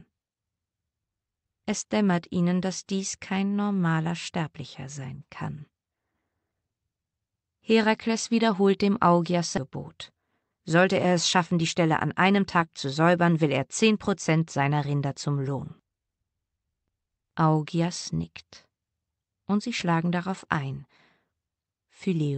Es dämmert ihnen, dass dies kein normaler Sterblicher sein kann. Herakles wiederholt dem Augias sein Angebot. Sollte er es schaffen, die Stelle an einem Tag zu säubern, will er zehn Prozent seiner Rinder zum Lohn. Augias nickt. Und sie schlagen darauf ein. Phileus